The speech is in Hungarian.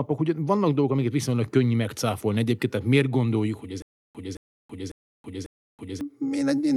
alapok. Ugye vannak dolgok, amiket viszonylag könnyű megcáfolni egyébként, tehát miért gondoljuk, hogy az Én, én